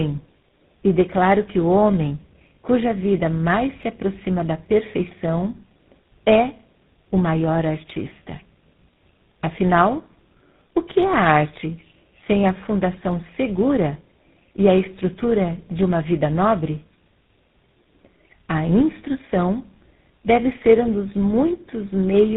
e declaro que o homem cuja vida mais se aproxima da perfeição é o maior artista. Afinal, o que é a arte sem a fundação segura e a estrutura de uma vida nobre? A instrução deve ser um dos muitos meios